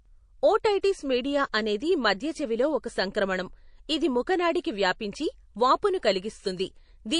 otitis media అనేది మధ్య చెవిలో ఒక సంక్రమణం, ఇది ముఖ నాడికి వ్యాపించి, వాపును కలిగిస్తుంది,